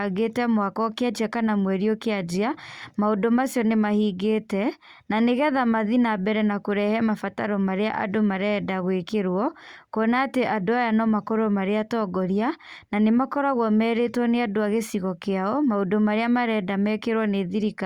mwaka ũkĩanjia kana mweri ũkĩanjia, maũndũ macio nĩ mahingĩte. Na nigetha mathi nambere na kũrehe mabataro marĩa andũ marenda gũĩkĩrwo. Kuona atĩ andũ aya no makorwo marĩ atongoria, na nĩmakoragwo merĩtwo nĩ andũ a gĩcigo kĩao maũndũ marĩa marenda mekĩrwo nĩ thirikari,